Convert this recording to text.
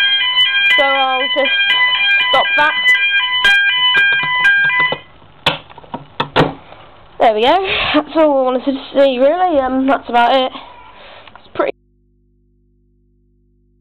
So I'll just stop that. There we go. That's all I wanted to see, really. Um, that's about it. It's pretty